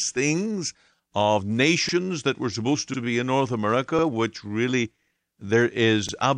things of nations that were supposed to be in North America, which really there is